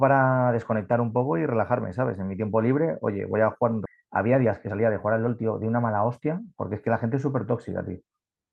para desconectar un poco y relajarme, ¿sabes? En mi tiempo libre, oye, voy a jugar un Había días que salía de jugar al LOL, tío, de una mala hostia, porque es que la gente es súper tóxica, tío.